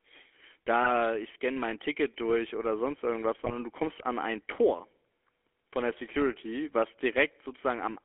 da, ich scanne mein Ticket durch oder sonst irgendwas, sondern du kommst an ein Tor von der Security, was direkt sozusagen am